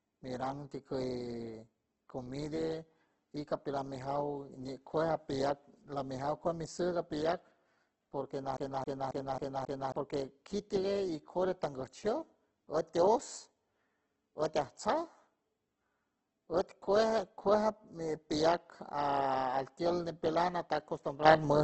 miran a ti cuy comide ika piran mi jaw ñi cuej apiyak lami jauco amisuga apiyak porque najñe porque kit tiaguey ikora tango chiold o tioous otio atsa ot cuej cuejan mi piyak al altiel nipeland natan costumbrad muss sorbo muot